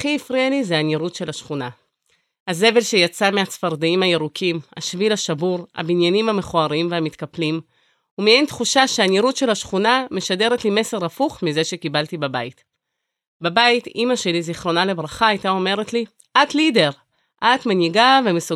הפריע לי זה הנראות של השכונה. הזבל שיצא מהצפרדעים הירוקים, השביל השבור, הבניינים המכוערים והמתקפלים, ומעין תחושה שהנראות של השכונה משדרת לי מסר הפוך מזה שקיבלתי בבית. בבית, אימא שלי, זיכרונה לברכה, הייתה אומרת לי, את לידר, את מנהיגה